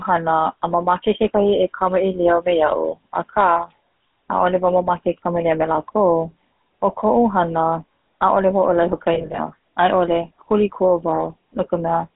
hana a mamake keiki e kamaʻilio me iaʻu aka ʻaʻole wau mamake e kamaʻilio me lākou o koʻu hana ʻaʻole wau ʻolelo i kahi mea aiʻole huli kua wau, no ka mea